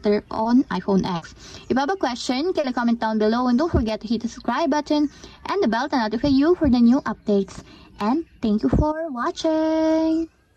on iPhone X. If you have a question, can you comment down below and don't forget to hit the subscribe button and the bell to notify you for the new updates. And thank you for watching!